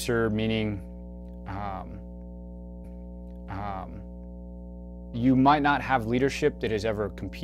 meaning um, you might not have leadership that has ever competed